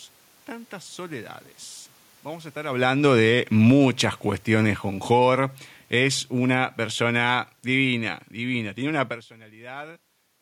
Tantas Soledades. Vamos a estar hablando de muchas cuestiones con Jor. Es una persona divina, divina. Tiene una personalidad